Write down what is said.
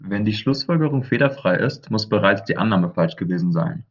Wenn die Schlussfolgerung fehlerfrei ist, muss bereits die Annahme falsch gewesen sein.